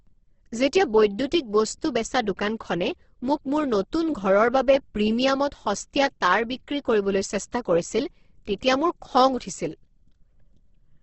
যেতিয়া বৈদ্যুতিক বস্তু বেচা দোকানখনে মোক মোৰ নতুন ঘৰৰ বাবে প্ৰিমিয়ামত সস্তীয়া তাঁৰ বিক্ৰী কৰিবলৈ চেষ্টা কৰিছিল তেতিয়া মোৰ খং উঠিছিল।